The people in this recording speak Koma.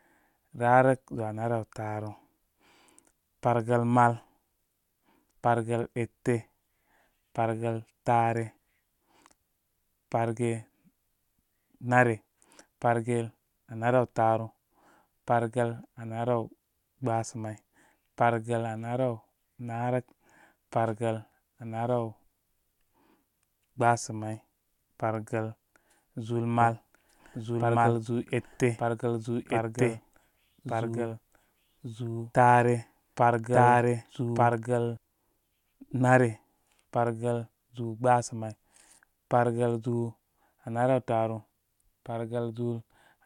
rarək zúú anaraw taaru, pargəl mal pargal ete, pargal taare parge naure, parge anaw taaru, pargəl anaraw gba sa may, pargəl anarawnaa rək, pargəl runaraw gba samay, pargə i zúú mal. Pargəl zúú ete pawgə zúú taare, pargəl zúú naare, pargəl zúú gbasamay, pargəl zúú anaraw taaru, pargəl zúú